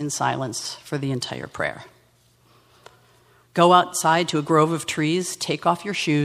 in silence for the entire prayer. Go outside to a grove of trees, take off your shoes,